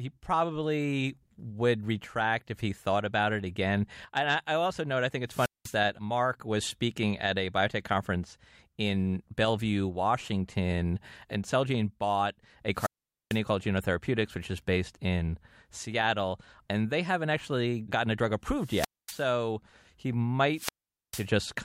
he probably would retract if he thought about it again. And I, I also note, I think it's that Mark was speaking at a biotech conference in Bellevue, Washington, and Celgene bought a called Juno Therapeutics, which is based in Seattle, and they haven't actually gotten a drug approved So he might just